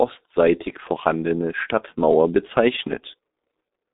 ostseitig vorhandene Stadtmauer bezeichnet.